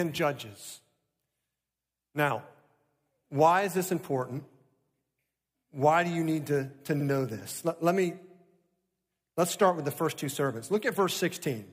and judges. Now, why is this important? Why do you need to, to know this? Let, let me, let's start with the first two servants. Look at verse 16.